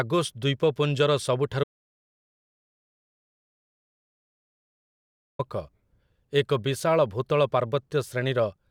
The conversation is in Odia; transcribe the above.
ଚାଗୋସ୍ ଦ୍ଵୀପପୁଞ୍ଜର ସବୁଠାରୁ ନାମକ ଏକ ବିଶାଳ ଭୂତଳ ପାର୍ବତ୍ୟ ଶ୍ରେଣୀର